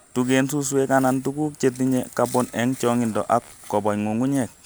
Tugeen suswek anan tuguuk chetinye carbon en chongindo ak koboe ng'ung'unyek.